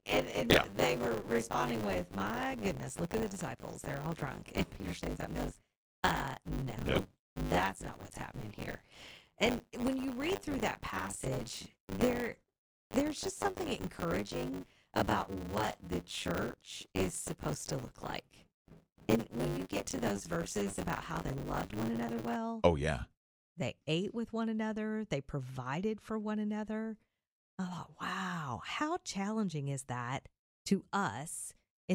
And, and yeah. they were responding with, my goodness, look at the disciples. They're all drunk. And Peter stands up and goes, uh, no. Nope. That's not what's happening here. And when you read through that passage, there there's just something encouraging about what the church is supposed to look like. And when you get to those verses about how they loved one another well, oh yeah. They ate with one another, they provided for one another. I thought, wow, how challenging is that to us in